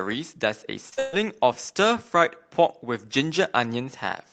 does a serving of Stir Fried Pork with Ginger Onions have